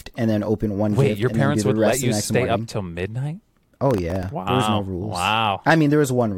and then open one. Wait, gift, your parents would let you stay morning. up till midnight? Oh yeah. Wow. There was no rules. Wow. I mean, there was one